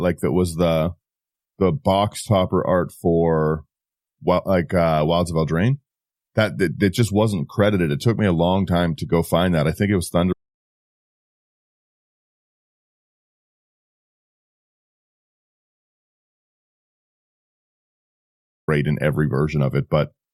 like that was the the box topper art for like uh, Wilds of Eldraine. That, that that just wasn't credited. It took me a long time to go find that. I think it was Thunder great in every version of it. But